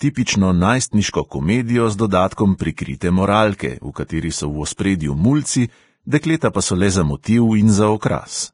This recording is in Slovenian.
tipično najstniško komedijo z dodatkom prikrite moralke, v kateri so v ospredju mulci, dekleta pa so le za motiv in za okras.